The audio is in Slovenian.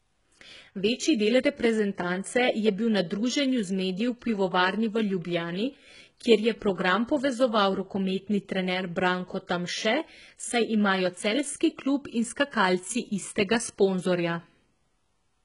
Večji del reprezentance je bil na druženju z mediji v pivovarni v Ljubljani, kjer je program povezoval rokometni trener Branko Tamše, saj imajo celjski klub in skakalci istega sponzorja.